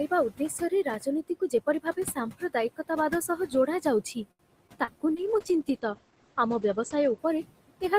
ଉଦ୍ଦେଶ୍ୟରେ ରାଜନୀତିକୁ ଯେପରି ଭାବେ ସାମ୍ପ୍ରଦାୟିକତାବାଦ ସହ ଯୋଡ଼ାଯାଉଛି, ତାକୁ ନେଇ ମୁଁ ଚିନ୍ତିତ, ଆମ ବ୍ୟବସାୟ ଉପରେ ଏହାର